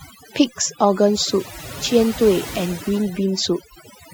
Pig's Organ Soup Jian Dui and Green Bean Soup